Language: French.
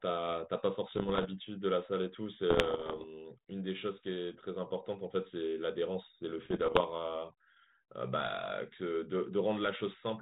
t'as t'as pas forcément l'habitude de la salle et tout, c'est euh, une des choses qui est très importante en fait, c'est l'adhérence, c'est le fait d'avoir euh, euh, bah, que de, de rendre la chose simple